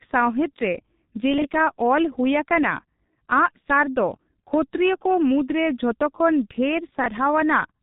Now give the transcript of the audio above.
ᱥᱟᱶᱦᱮᱫ ᱨᱮ ᱡᱮᱞᱮᱠᱟ ᱚᱞ ᱦᱩᱭᱟᱠᱟᱱᱟ, ᱟᱜᱽᱼᱥᱟᱨ ᱫᱚ ᱠᱷᱚᱛᱛᱨᱤᱭᱚ ᱠᱚ ᱢᱩᱫᱽᱨᱮ ᱡᱚᱛᱚᱠᱷᱚᱱ ᱰᱷᱮᱨ ᱥᱟᱨᱦᱟᱣ ᱟᱱᱟᱜ